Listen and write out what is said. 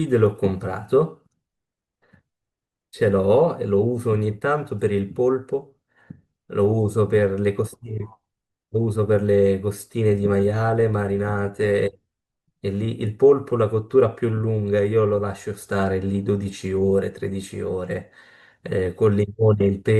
vide l'ho comprato Ce l'ho e lo uso ogni tanto per il polpo, lo uso per le costine, lo uso per le costine di maiale marinate e lì il polpo, la cottura più lunga, io lo lascio stare lì 12 ore, 13 ore, eh, col limone, il